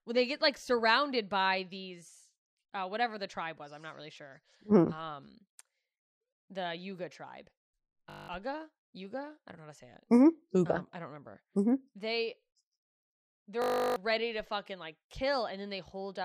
when they get like surrounded by these uh whatever the tribe was, I'm not really sure. hmm Um the Yuga tribe. Uh, Uga? Yuga. I don't know how to say it. Mm-hmm. Uga. Um, I don't remember. Mm-hmm. They they're ready to fucking like kill, and then they hold